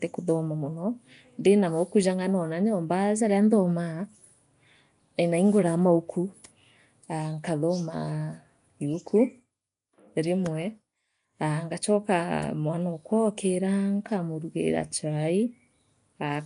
kuhuma mono ndira mauku jang’aroraa nyumba jaria nthomaa ee nainguraa mauku aa nkathoma yuku rimwe aa ngachokaa mwanookwa ookiva nkaamu rugira chai